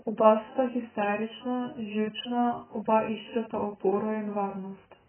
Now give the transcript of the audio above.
Oba sta histerična, živčna, oba iščeta oporo in varnost.